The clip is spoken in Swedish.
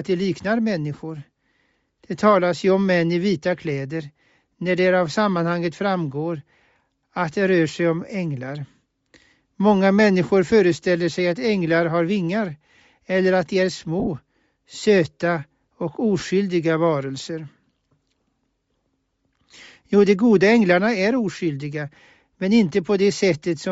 att de liknar människor. Det talas ju om män i vita kläder, när det av sammanhanget framgår att det rör sig om änglar. Många människor föreställer sig att änglar har vingar eller att de är små, söta och oskyldiga varelser. Jo, de goda änglarna är oskyldiga, men inte på det sättet som